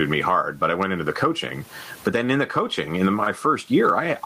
me hard, but I went into the coaching. But then in the coaching, in the, my first year, I,